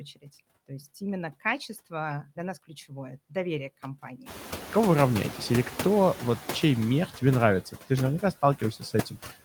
очередь. То есть именно качество для нас ключевое, доверие к компании. Кого вы равняетесь? Или кто, вот чей мех тебе нравится? Ты же наверняка сталкиваешься с этим